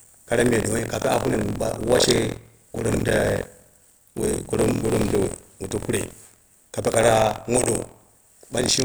kara miya kape aponen mɨ washe, goro mɨ wai, mu washe goro mo diwo gɨn kure, kape kara monɗo, shimi